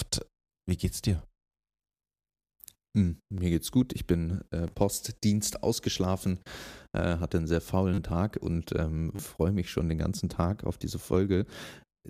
wie geht's dir? Hm, mir geht's gut. Ich bin äh, Postdienst ausgeschlafen, äh, hatte einen sehr faulen Tag und ähm, freue mich schon den ganzen Tag auf diese Folge.